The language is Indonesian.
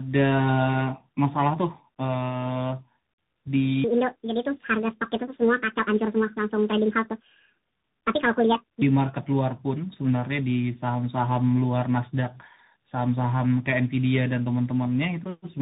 masalah tuh eh, di Indo jadi tuh harga stok itu tuh semua kacau hancur semua langsung trading halt tuh tapi kalau kulihat di market luar pun sebenarnya di saham-saham luar Nasdaq saham-saham kayak Nvidia dan teman-temannya itu